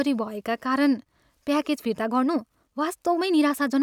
भएको कारण प्याकेज फिर्ता गर्नु वास्तवमै निराशाजनक